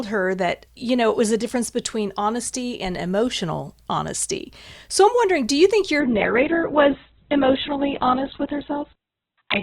her that, you know, it was a difference between honesty and emotional honesty. So I'm wondering, do you think your narrator was emotionally honest with herself? I